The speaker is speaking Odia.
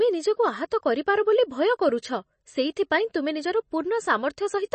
ନିଜକୁ ଆହତ କରିପାର ବୋଲି ଭୟ କରୁଛ, ସେଇଥିପାଇଁ ତୁମେ ନିଜର ପୂର୍ଣ୍ଣ ସାମର୍ଥ୍ୟ ସହିତ